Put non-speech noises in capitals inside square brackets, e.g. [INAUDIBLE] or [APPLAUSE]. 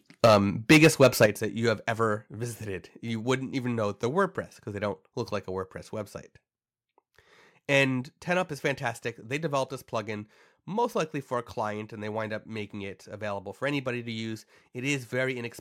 um, biggest websites that you have ever [LAUGHS] visited. You wouldn't even know the WordPress because they don't look like a WordPress website. And 10up is fantastic. They developed this plugin, most likely for a client, and they wind up making it available for anybody to use. It is very